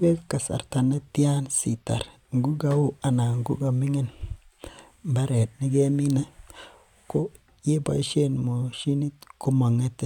kasarta netian sitar ngo kaoo anan ngo ko mingin mbaret nekemine ko yekeboishen moshinit ko mongete,